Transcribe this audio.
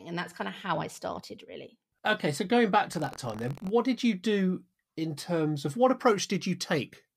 And that's kind of how I started, really. Okay, so going back to that time then, what did you do in terms of what approach did you take